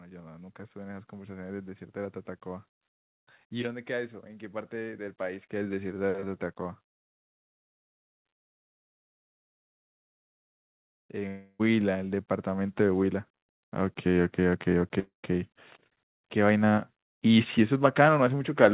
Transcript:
Yo no, nunca estuve en esas conversaciones del desierto de la Tatacoa. ¿Y dónde queda eso? ¿En qué parte del país queda el desierto de la Tatacoa? En Huila, el departamento de Huila. Ok, ok, ok, ok, Qué vaina. ¿Y si eso es bacano, no hace mucho calor,